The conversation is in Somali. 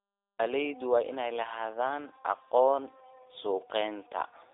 Beeralayda waa inay lahaadaan aqoonta suuqgeynta.